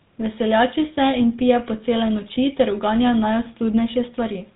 Veseljači se in pije po cele noči ter uganja najostudnejše stvari.